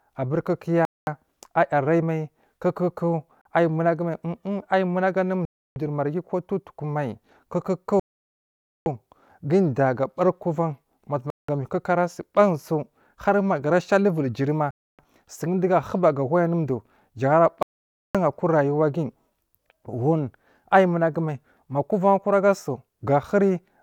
aburkukuga ayi a rai mai ku kuku ayi munagumai um um ayi munagu anu durmar ghi kodowotukomai kuku gude yya ga bari kovan matuma ga kuku ara sibansu har ma ga ara sha aluvirijiri ma sun dugu ahuba ga hoyi anu du jan ara bari un aku rayuwaguyi hu, un ayi munagu mai makuvan kura aga su ga huri